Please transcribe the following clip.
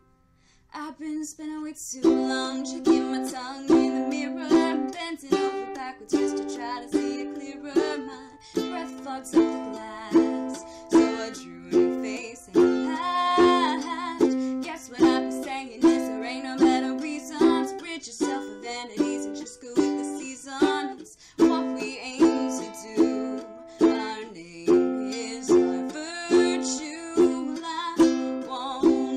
I've been spending way too long checking my tongue in the mirror. I'm bending over backwards just to try to see a clearer mind. Breath fogs up the glass, so I drew